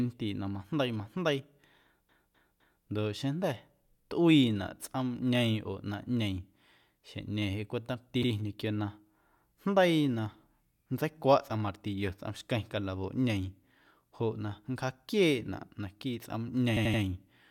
na majndeii majndeii ndoꞌ xeⁿjnda̱ tꞌuiinaꞌ tsꞌoomꞌñeeⁿ oo ꞌnaⁿꞌñeeⁿ xjeⁿꞌñeeⁿ cweꞌ tomti ñequio na jndeii na nntseicwaꞌ tsꞌaⁿ martillo tsꞌomxqueⁿ calawo̱ꞌñeeⁿ joꞌ na nncjaaquieeꞌnaꞌ naquiiꞌ tsꞌoomꞌñeeⁿ